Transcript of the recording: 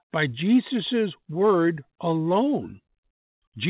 by Jesus' word alone.